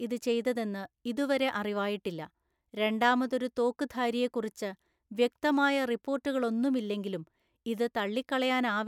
ഇത് ചെയ്തതെന്ന് ഇതുവരെ അറിവായിട്ടില്ല; രണ്ടാമതൊരു തോക്കുധാരിയെക്കുറിച്ച് വ്യക്തമായ റിപ്പോർട്ടുകളൊന്നുമില്ലെങ്കിലും ഇത് തള്ളിക്കളയാനാവില്ല